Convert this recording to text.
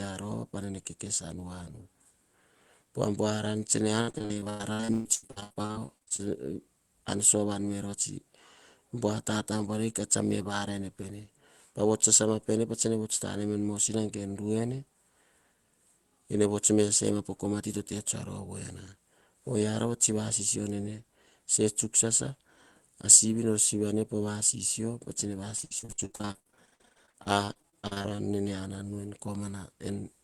rova ar rovakora nene kes an voanu. Pova bua kan tse an kah nau varai me oh tsi papapao. An sovan merova a tsi bua tabuanavi tsa me varai pene vuts sasama pene en. Mosina ge ruene tse ne vut mei sasai ma monor komati tote esk ovoina. Oyia rova tsi vasisio tsu ah tsi aran nene ananu ge pemanin